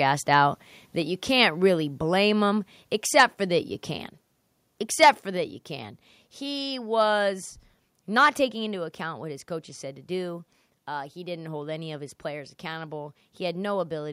asked out that you can't really blame him, except for that you can. Except for that you can. He was not taking into account what his coaches said to do. Uh, he didn't hold any of his players accountable. He had no ability